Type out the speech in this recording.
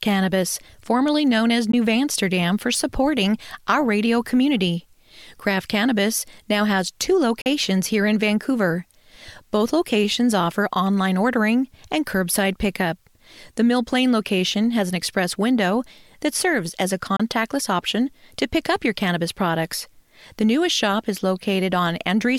Cannabis, formerly known as New Amsterdam, for supporting our radio community. Craft Cannabis now has two locations here in Vancouver. Both locations offer online ordering and curbside pickup. The Mill Plain location has an express window that serves as a contactless option to pick up your cannabis products. The newest shop is located on Andresen